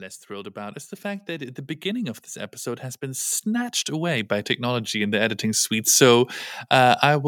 less thrilled about is the fact that the beginning of this episode has been snatched away by technology in the editing suite. So uh, I